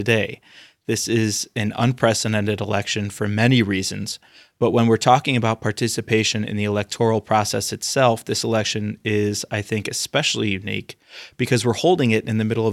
today. This is an unprecedented election for many reasons. But when we're talking about participation in the electoral process itself, this election is, I think, especially unique because we're holding it in the middle of